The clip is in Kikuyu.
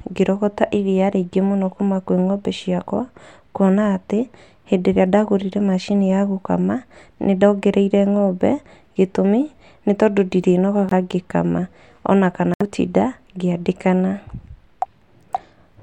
ngĩrogota iria rĩingĩ mũno kuma kwĩ ng'ombe ciakwa, kuona atĩ hĩndĩ ĩrĩa ndagũrire macini ya gũkama nĩ ndongereire ng'ombe gĩtũmi, nĩ tondũ ndirĩnogaga ngĩkama ona kana gũtinda ngĩandĩkana.